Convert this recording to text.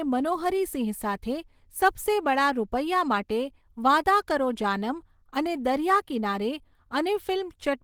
મનોહરી સિંહ સાથે સબસે બડા રૂપૈયા માટે વાદા કરો જાનમ અને દરિયા કિનારે અને ફિલ્મ